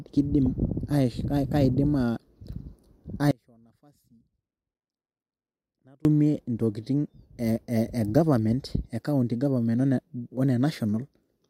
kaidim intokitin e government e county government o ene national